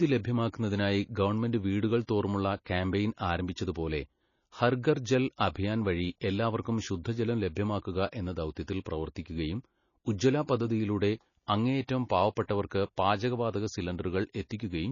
ലഭ്യമാക്കുന്നതിനായി government വീടുകൾതോറുമുള്ള campaign ആരംഭിച്ചതുപോലെ, ഹർഘർ Jal Abhiyan വഴി എല്ലാവർക്കും ശുദ്ധജലം ലഭ്യമാക്കുക എന്ന ദൗത്യത്തിൽ പ്രവർത്തിക്കുകയും ഉജ്ജ്വല പദ്ധതിയിലൂടെ അങ്ങേയറ്റം പാവപ്പെട്ടവർക്ക് പാചകവാതക സിലിണ്ടറുകൾ എത്തിക്കുകയും